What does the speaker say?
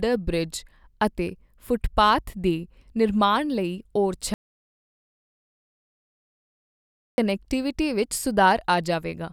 Bridge ਅਤੇ footpath ਦੇ ਨਿਰਮਾਣ ਲਈ ਓਰਛਾ, ਕਨੈਕਟੀਵਿਟੀ ਵਿੱਚ ਸੁਧਾਰ ਆ ਜਾਵੇਗਾ।